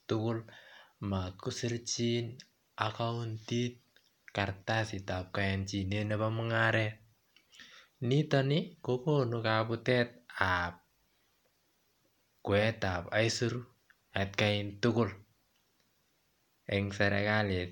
makoseryin ak kartasisekab koyonjinet nebo mungaret niton kokonu kabutetab kwaetab aisurut atkantugul en serikali